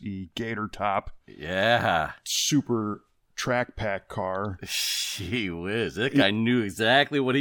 Gator top. Yeah, super track pack car. She whiz. That guy it, knew exactly what he